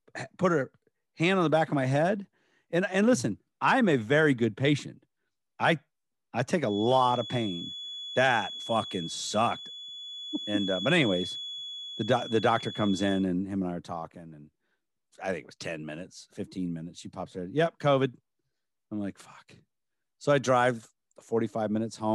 put her hand on the back of my head, and and listen, I'm a very good patient. I I take a lot of pain. That fucking sucked. and uh, but anyways, the do- the doctor comes in and him and I are talking and I think it was 10 minutes, 15 minutes. She pops her, yep, COVID. I'm like, fuck. So I drive 45 minutes